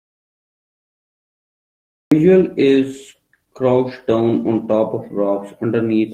individual is crouched down on top of rocks underneath